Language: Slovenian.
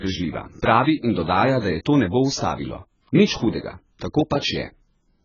potrpežljiva," pravi in dodaja, da je to ne bo ustavilo: "Nič hudega, tako pač je.